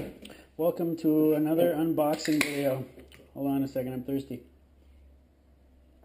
welcome to another unboxing video. Hold on a second, I'm thirsty.